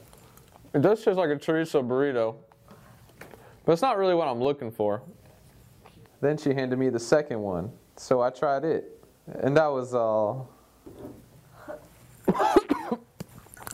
It does taste like a chorizo burrito, but it's not really what I'm looking for. Then she handed me the second one, so I tried it. And that was all... what